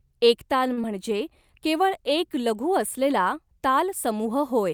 एकताल म्हणजे केवळ एक लघु असलेला ताल समूह होय.